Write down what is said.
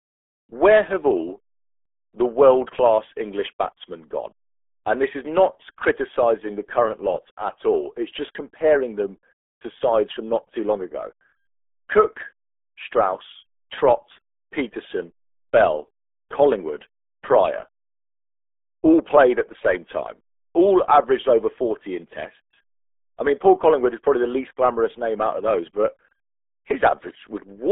where have all the world class English batsmen gone? And this is not criticizing the current lot at all. It's just comparing them to sides from not too long ago. Cook, Strauss, Trott, Pietersen, Bell, Collingwood, Prior all played at the same time all averaged over 40 in tests. I mean, Paul Collingwood is probably the least glamorous name out of those, but his average would walk